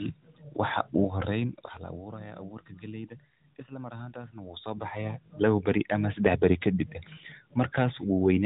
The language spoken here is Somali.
waxa uu horeyn wax la awuurka galeyda. Isla marka hanta wuu soo baxaya labo bari ama sidax bari ka dibed. Markaas uu